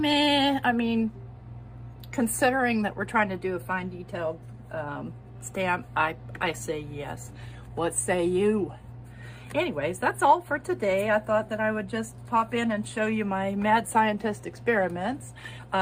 Meh, I mean, considering that we're trying to do a fine detailed um, stamp, I, I say yes. What say you? Anyways, that's all for today. I thought that I would just pop in and show you my mad scientist experiments.